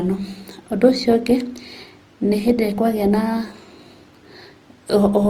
Ũndũ ũcio ũngĩ, nĩ hĩndĩ ĩrĩa kwagĩa na, ũhoro